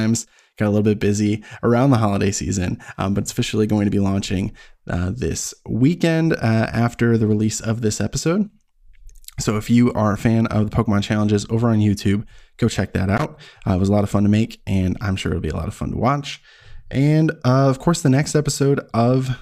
times, got a little bit busy around the holiday season, um, but it's officially going to be launching uh, this weekend uh, after the release of this episode. So if you are a fan of the Pokemon challenges over on YouTube, go check that out. Uh, it was a lot of fun to make, and I'm sure it'll be a lot of fun to watch. And uh, of course, the next episode of